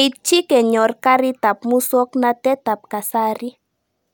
Keitchi kenyor karik ab muswognatet ab kasari